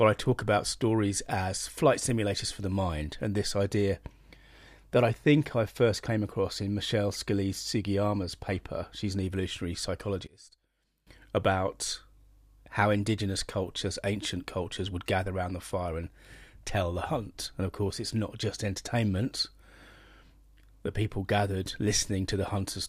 where I talk about stories as flight simulators for the mind, and this idea that I think I first came across in Michelle Scalise Sugiyama's paper. She's an evolutionary psychologist about how indigenous cultures, ancient cultures, would gather around the fire and tell the hunt. And of course, it's not just entertainment the people gathered listening to the hunters